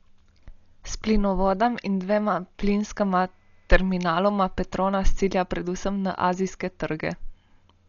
S plinovodom in dvema plinska terminaloma Petronas cilja predvsem na azijske trge.